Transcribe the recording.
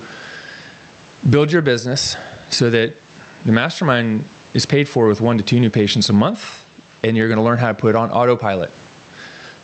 build your business so that the mastermind is paid for with one to two new patients a month, and you're going to learn how to put on autopilot.